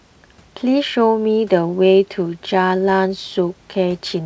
please show me the way to Jalan Sukachita